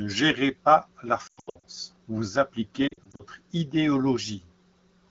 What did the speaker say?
gérez pas la France, vous appliquez votre idéologie.